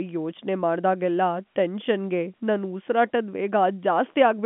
ಯೋಚ್ನೆ ಮಾಡ್ದಾಗ್ಲೆಲ್ಲ ಟೆನ್ಷನ್‌ಗೆ ನನ್ ಉಸ್ರಾಟದ್ ವೇಗ‌ ಜಾಸ್ತಿ